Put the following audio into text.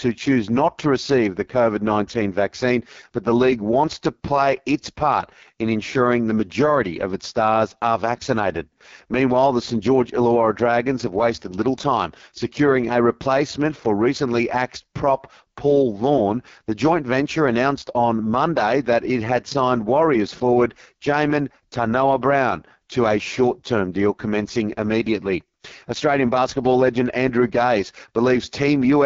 who choose not to receive the COVID 19 vaccine, but the league wants to play its part in ensuring the majority of its stars are vaccinated. Meanwhile, the St George Illawarra Dragons have wasted little time securing a replacement for recently axed prop Paul Vaughan. The joint venture announced on Monday that it had signed Warriors forward Jamin Tanoa Brown to a short term deal commencing immediately. Australian basketball legend Andrew Gaze believes Team